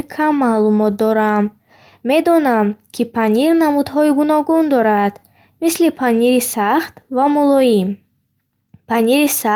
кам маълумот дорам. Медонам, ки панир намудҳои гуногун дорад, мисли панири сахт ва мулоим. Панири